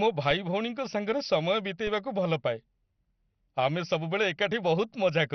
ମୋ ଭାଇଭଉଣୀଙ୍କ ସାଙ୍ଗରେ ସମୟ ବିତେଇବାକୁ ଭଲପାଏ । ଆମେ ସବୁବେଳେ ଏକାଠି ବହୁତ ମଜା